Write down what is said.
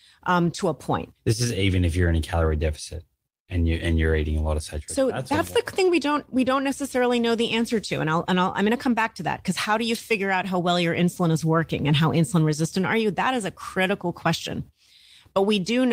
um, to a point. This is even if you're in a calorie deficit and you and you're eating a lot of saturated. So that's, that's the thing we don't we don't necessarily know the answer to, and I'll and I'll, I'm going to come back to that because how do you figure out how well your insulin is working and how insulin resistant are you? That is a critical question. But we do